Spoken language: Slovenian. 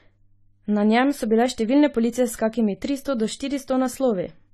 Na njem so bile številne police s kakimi tristo do štiristo naslovi.